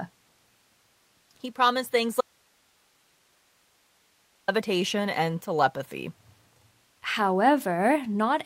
He promised things levitation, and telepathy. However, not